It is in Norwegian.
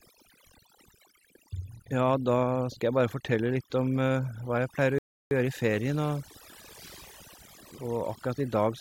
Ja, da skal jeg bare fortelle litt om hva jeg pleier å gjøre i ferien og og akkurat i dag